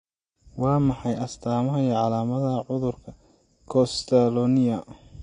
Waa maxay astamaha iyo calaamadaha cudurka Kosztolanyia